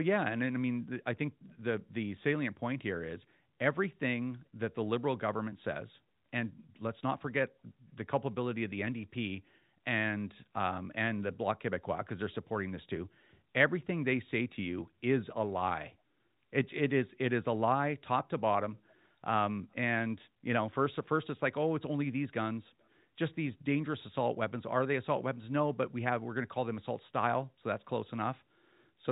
yeah and, and i mean i think the the salient point here is everything that the liberal government says and let's not forget the culpability of the ndp and um, and the Bloc Québécois because they're supporting this too. Everything they say to you is a lie. It, it is it is a lie top to bottom. Um, and you know, first first it's like, oh, it's only these guns, just these dangerous assault weapons. Are they assault weapons? No, but we have we're going to call them assault style, so that's close enough. So